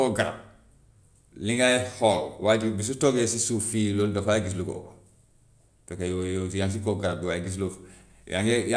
garab li ngay xool waajur bi su toogee si suuf fii loolu dafay gis lu ko ëpp, fekk yow yow yaa ngi si kaw garab bi waaye gisuloo, yaa ngee ya- yaa